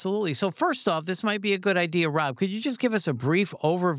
absolutely. So, first off, this might be a good idea, Rob. Could you just give us a brief overview